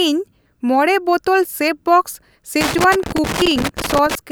ᱤᱧ ᱢᱚᱬᱮ ᱵᱚᱛᱚᱞ ᱥᱮᱯᱷᱵᱚᱥᱥ ᱥᱠᱤᱡᱣᱟᱱ ᱠᱩᱠᱤᱝ ᱥᱚᱥ